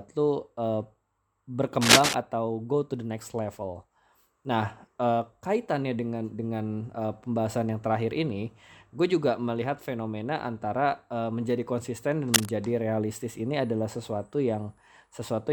lu uh, berkembang atau go to the next level Nah, uh, kaitannya dengan dengan uh, pembahasan yang terakhir ini, gue juga melihat fenomena antara uh, menjadi konsisten dan menjadi realistis ini adalah sesuatu yang sesuatu